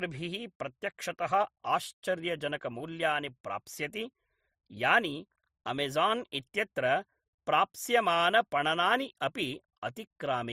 प्रत्यक्षतः आश्चर्यजनकमूल्यानि प्राप्स्यति यानि अमेज़ान् इत्यत्र प्राप्स्यमानपणनानि अपि अतिक्रामेरन्।